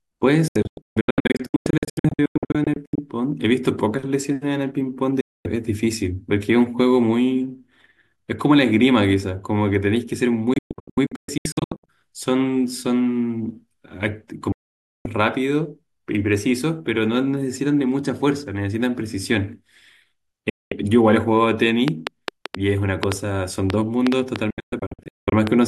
Puede ser. En verdad no he visto muchas lesiones de hombro en el ping-pong. He visto pocas lesiones en el ping-pong, de Es difícil, porque es un juego muy... Es como la esgrima, quizás. Como que tenéis que ser muy, muy preciso. Son, son act- como rápidos y precisos, pero no necesitan de mucha fuerza, necesitan precisión. Eh, yo igual he jugado tenis y es una cosa, son dos mundos totalmente aparte. Por más que uno